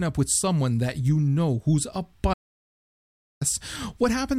up with someone that you know who's a buddy trust what happens